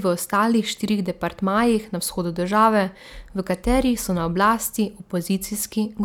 v ostalih štirih departmajih na vzhodu države, v katerih so na oblasti opozicijski